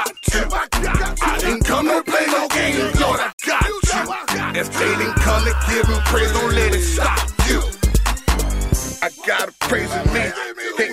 If they didn't come to give him praise, don't let it stop you. I gotta praise him, Can't